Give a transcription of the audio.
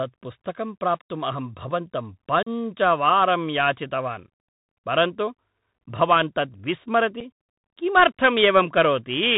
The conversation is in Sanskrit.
तत् पुस्तकं प्राप्तुं अहं भवन्तं पञ्चवारं याचितवान्, परन्तु भवान् तत् विस्मरति, किमर्थं एवं करोति?